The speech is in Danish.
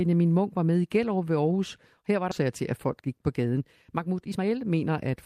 Benjamin Munk var med i Gellerup ved Aarhus. Her var der årsager til, at folk gik på gaden. Mahmoud Ismail mener, at for